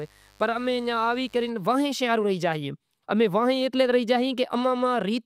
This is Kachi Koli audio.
بھیرو بھنڑواں گیو تو اونجاں تو میں اسکول میں داخلا